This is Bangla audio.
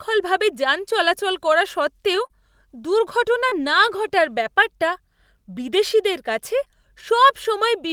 যান চলাচল করা সত্ত্বেও দুর্ঘটনা না ঘটার ব্যাপারটা বিদেশীদের কাছে সবসময়ই